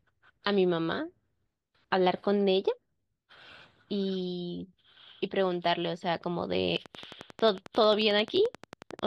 a mi mamá, hablar con ella y, y preguntarle, o sea, como de, ¿todo, todo bien aquí? O